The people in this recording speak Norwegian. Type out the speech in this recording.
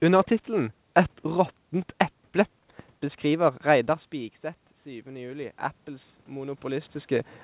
Under tittelen "Et råttent eple" beskriver Reidar Spigseth 7. juli Apples monopolistiske